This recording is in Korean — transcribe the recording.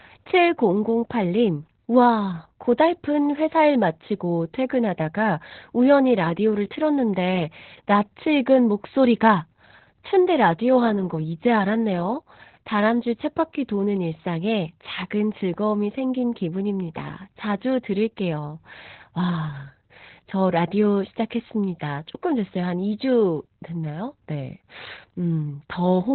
7008님, 와, 고달픈 회사일 마치고 퇴근하다가 우연히 라디오를 틀었는데 낯이 익은 목소리가 춘대 라디오 하는 거 이제 알았네요. 다람쥐 쳇바퀴 도는 일상에 작은 즐거움이 생긴 기분입니다. 자주 들을게요. 와, 저 라디오 시작했습니다. 조금 됐어요. 한 2주 됐나요? 네. 음, 더